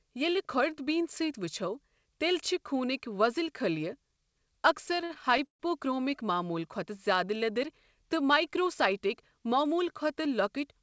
ییٚلہِ خورد بین سۭتۍ ؤچھَو تیٚلہِ چھِ خوُنٕكۍ وو٘ذٕل خلیہ اَکثَر ہائپوکرومک معموٗل کھۄتہٕ زیادٕ لیدٕرِ تہٕ مائکرو سائیٹک معموٗل کھۄتہٕ لۄکٔٹہۍ